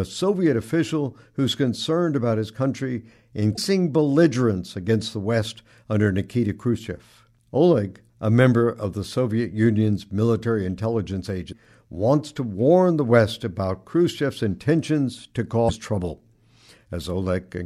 a Soviet official who's concerned about his country increasing belligerence against the West under Nikita Khrushchev. Oleg, a member of the Soviet Union's military intelligence agency, wants to warn the West about Khrushchev's intentions to cause trouble. As Oleg and